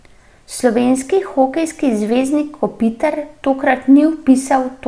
Slovenski hokejski zvezdnik Kopitar tokrat ni vpisal